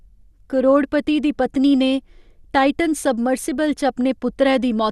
करोड़पती दी पत्नी ने टाइटन सबमर्सिबल च अपने पुत्तरै दी